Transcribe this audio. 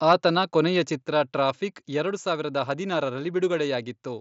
ಆತನ ಕೊನೆಯ ಚಿತ್ರ ,ಟ್ರಾಫಿಕ್, ಎರಡು ಸಾವಿರದ ಹದಿನಾರರಲ್ಲಿ ಬಿಡುಗಡೆಯಾಗಿತ್ತು.